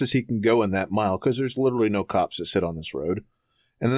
as he can go in that mile because there's literally no cops that sit on this road. And then